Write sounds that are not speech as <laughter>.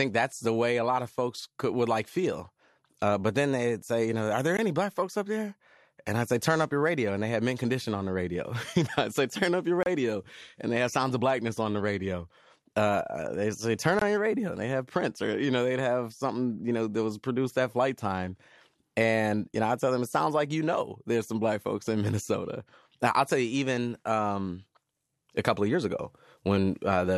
think that's the way a lot of folks could, would like feel. Uh, but then they'd say, you know, are there any black folks up there? And I say, turn up your radio. And they had mint condition on the radio. <laughs> I say, turn up your radio. And they have sounds of blackness on the radio. Uh, they say, turn on your radio. And they have Prince or, you know, they'd have something, you know, that was produced at Flyte Tyme. And, you know, I tell them, it sounds like you know there's some black folks in <laughs> Minnesota. Now, I'll tell you, even um, a couple of years ago when uh, the,